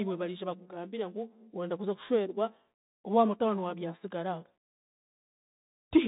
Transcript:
iwe bariija bakugambire ngu orenda kuza kushwerwa owa mutabani wa Byasigaraho tihiine